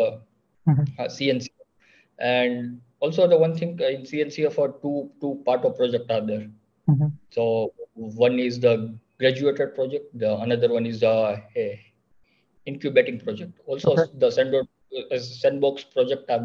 mm-hmm. uh, CNC, and also the one thing uh, in CNC for two two part of project are there. Mm-hmm. So one is the graduated project, the another one is the hey, uh, incubating project. Also okay. the sandbox, uh, sandbox project are